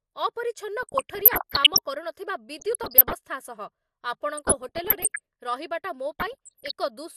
ଅପରିଛନ୍ନ କୋଠରୀ ଆଉ କାମ କରୁନଥିବା ବିଦ୍ୟୁତ ବ୍ୟବସ୍ଥା ସହ ଆପଣଙ୍କ ହୋଟେଲରେ ରହିବାଟା ମୋ ପାଇଁ ଏକ